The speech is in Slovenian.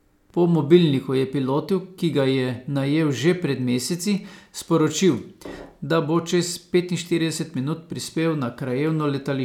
Po mobilniku je pilotu, ki ga je najel že pred meseci, sporočil, da bo čez petinštirideset minut prispel na krajevno letališče.